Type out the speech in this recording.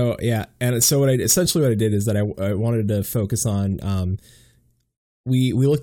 So yeah, and so what I essentially what I did is that I, I wanted to focus on um, we we looked